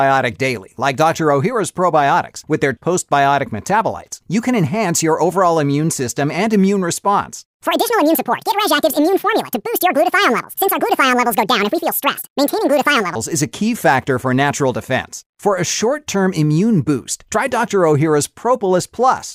probiotic daily, like Dr. Ohhira's probiotics with their postbiotic metabolites, you can enhance your overall immune system and immune response. For additional immune support, get Reg'Activ's immune formula to boost your glutathione levels, since our glutathione levels go down if we feel stressed. Maintaining glutathione levels is a key factor for natural defense. For a short term immune boost, try Dr. Ohhira's Propolis Plus,